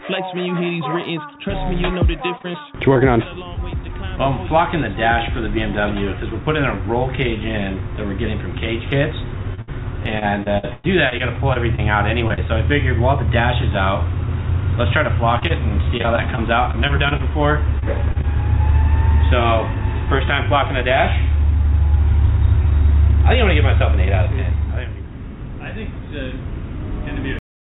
flex when you hear these writtens. Trust me, you know the difference. What you working on? Well, I'm flocking the dash for the BMW because we're putting a roll cage in that we're getting from Cage Kits. And uh, to do that, you got to pull everything out anyway. So I figured while the dash is out, let's try to flock it and see how that comes out. I've never done it before. So first time flocking a dash. I think I'm going to give myself an 8 out of 10. I think it's uh, going to be a